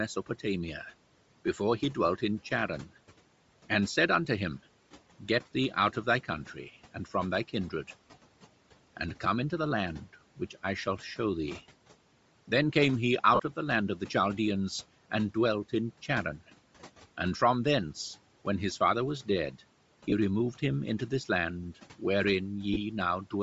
Mesopotamia, before he dwelt in Charran, and said unto him, Get thee out of thy country, and from thy kindred, and come into the land which I shall show thee. Then came he out of the land of the Chaldeans, and dwelt in Charran. And from thence, when his father was dead, he removed him into this land wherein ye now